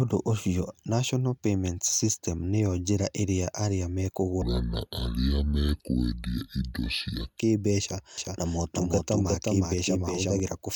ũndũ ũcio, National Payments System nĩyo njĩra ĩrĩa arĩa megũgũra na arĩa mekũendia indo cia kĩĩmbeca na motungata ma kĩĩmbeca mahũthagĩra